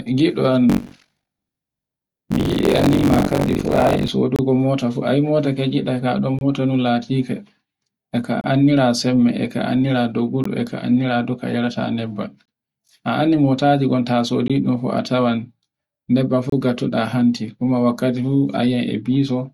giɗo am mi yiɗi andinma kaɗi fu a yiɗi soduko mota, ayi mota kan yiɗa laika, e ka anndira sembe, e ka anndira doggu e ka annira ka yaraata nebban. A annsi mataji ɗin ta sodi ɗi fu a tawan nebban fu ngaɗɗata hante, kuma wakkatu fu a yi ai e bizo,